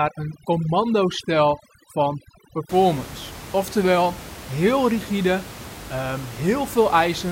een commando-stijl van performance. Oftewel, heel rigide, ehm, heel veel eisend